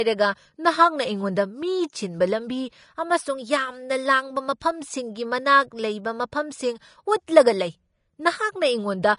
ꯍꯥꯏꯔꯒ ꯅꯍꯥꯛꯅ ꯑꯩꯉꯣꯟꯗ ꯃꯤ ꯆꯤꯟꯕ ꯂꯝꯕꯤ ꯑꯃꯁꯨꯡ ꯌꯥꯝꯅ ꯂꯥꯡꯕ ꯃꯐꯝꯁꯤꯡꯒꯤ ꯃꯅꯥꯛ ꯂꯩꯕ ꯃꯐꯝꯁꯤꯡ ꯎꯠꯂꯒ ꯂꯩ꯫ ꯅꯍꯥꯛꯅ ꯑꯩꯉꯣꯟꯗ